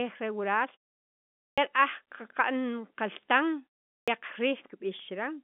re wural ra'aj qaqa'n kaltan kyaq riij kib'ix chiran